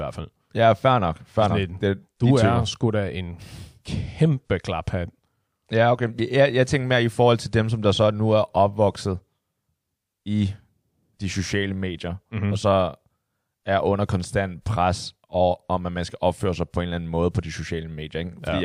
hvert fald. Ja, fair nok. Fair nok. Lidt, det, du de er sgu da en kæmpe klaphat. Ja, okay. Jeg, jeg tænker mere i forhold til dem, som der så nu er opvokset i de sociale medier, mm-hmm. og så er under konstant pres og, om, at man skal opføre sig på en eller anden måde på de sociale medier. Ikke? Fordi ja.